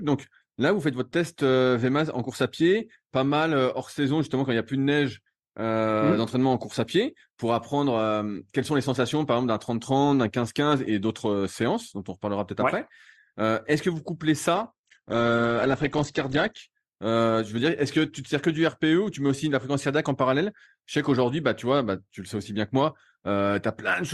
Donc là, vous faites votre test euh, en course à pied, pas mal euh, hors saison justement quand il n'y a plus de neige euh, mmh. d'entraînement en course à pied pour apprendre quelles sont les sensations par exemple d'un 30-30, d'un 15-15 et d'autres séances dont on reparlera peut-être après. Est-ce que vous couplez ça à la fréquence cardiaque euh, je veux dire, est-ce que tu te sers que du RPE ou tu mets aussi de la fréquence cardiaque en parallèle Je sais qu'aujourd'hui, bah, tu vois, bah, tu le sais aussi bien que moi, euh, tu as plein de